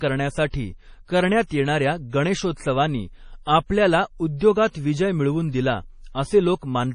करण्यासाठी करण्यात येणाऱ्या गणेशोत्सवानी, आपल्याला उद्योगात विजय मिळवून दिला, असे लोक मानतील.